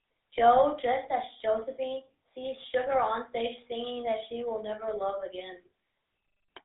Joe, dressed as Josephine, sees Sugar onstage singing that she will never love again.